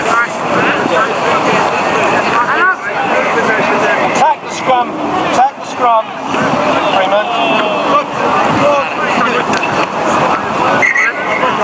the scrum. Attack the scrum. Freeman.